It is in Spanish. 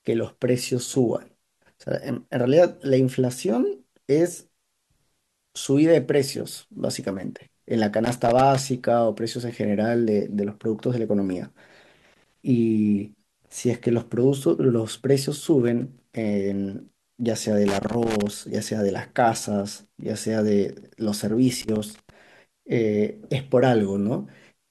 que los precios suban. O sea, en en realidad, la inflación es subida de precios, básicamente, en la canasta básica o precios en general de, de los productos de la economía. Y si es que los productos, los precios suben, en, ya sea del arroz, ya sea de las casas, ya sea de los servicios, eh, es por algo, ¿no?